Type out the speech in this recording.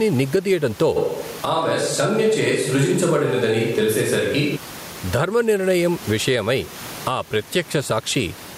నిగ్గ దీయడంతో ఆమె సంజ్ఞచే సృజించబడినదని తెలిసేసరికి, ధర్మనిర్ణయం విషయమై అ ప్రత్యక్షసాక్షి